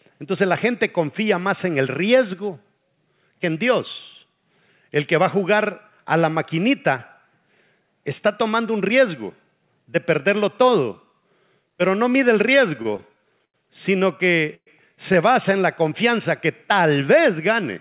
Entonces la gente confía más en el riesgo que en Dios el que va a jugar a la maquinita, está tomando un riesgo de perderlo todo, pero no mide el riesgo, sino que se basa en la confianza que tal vez gane.